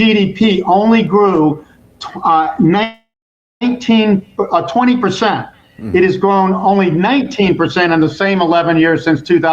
GDP only grew uh, 19, uh, 20 percent. Mm-hmm. It has grown only 19 percent in the same 11 years since